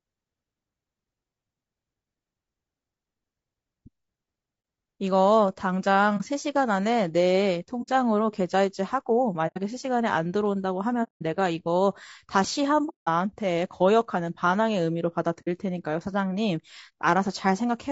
이거 당장 3시간 안에 내 통장으로 계좌이체 하고 만약에 3시간에 안 들어온다고 하면은 내가 이거 다시 한번 나한테 거역하는 반항의 의미로 받아들일 테니까요, 사장님. 알아서 잘 생각해